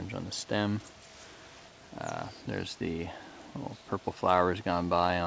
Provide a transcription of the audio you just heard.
on the stem. Uh, there's the little purple flowers gone by